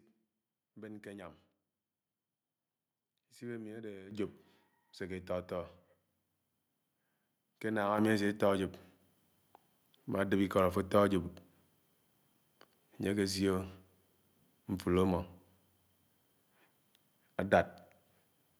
mben nké nyám, isip ami ade a ájóp eséké etọtọ. Ke ánnáng amí esetọ ajop, ame dep ikọd afó tọ ajòp emye ke sio mfúní amó àdéd